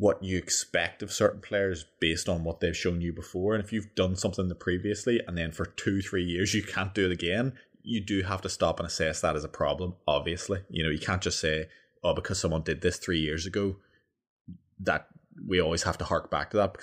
what you expect of certain players based on what they've shown you before. And if you've done something previously and then for two, three years you can't do it again, you do have to stop and assess that as a problem, obviously. You know, you can't just say, oh, because someone did this three years ago, that we always have to hark back to that because